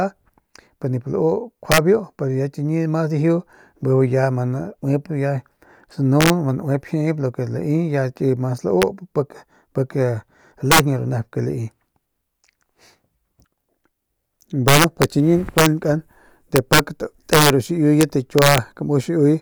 pero nip lau kjua biu pero chiñi ya mas dijiu bijiy ya ma nau ma nauep sanu ma nauep jip nep lai y ya mas kiy mas lau pik lejeng ru nep ke lai, bueno pues chiñi nkuenkan de pik te ru xiuyet de kiua kamus xiuy